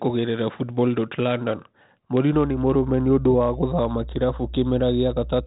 via Football. London) Mourinho nĩ mũrume nĩũndũ wa gũthama kĩrabu kĩmera gĩa gatatũ?